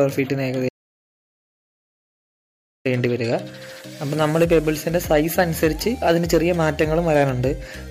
ഫീറ്റിന് ഏകദേശം വേണ്ടി വരിക അപ്പോൾ നമ്മൾ പേബിൾസിൻ്റെ സൈസ് അനുസരിച്ച് അതിന് ചെറിയ മാറ്റങ്ങളും വരാനുണ്ട്